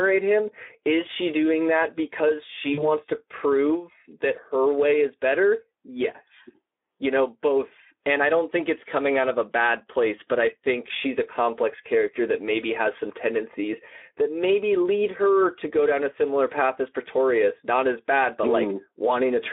him is she doing that because she wants to prove that her way is better yes you know, both. And I don't think it's coming out of a bad place, but I think she's a complex character that maybe has some tendencies that maybe lead her to go down a similar path as Pretorius. Not as bad, but mm. like wanting to turn